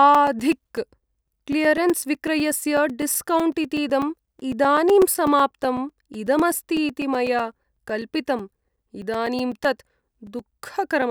हा धिक् क्लियरेन्स् विक्रयस्य डिस्कौण्ट् इतीदं इदानीं समाप्तम् इदमस्ति इति मया कल्पितम्, इदानीं तत् दुःखकरम्